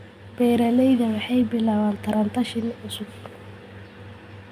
Beeralayda waxay bilaabaan taranta shinni cusub.